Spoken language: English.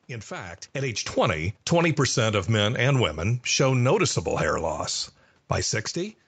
In fact, at age 20, 20% of men and women show noticeable hair loss. By 60,